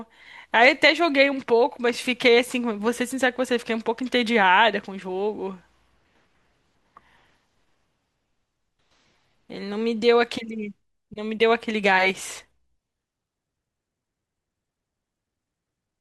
Aí até joguei um pouco, mas fiquei assim, vou ser sincera com você, fiquei um pouco entediada com o jogo. Ele não me deu aquele, não me deu aquele gás.